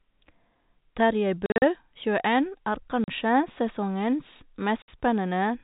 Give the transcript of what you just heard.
Tarjei Bø , 21, er kanskje sesongens mest spennende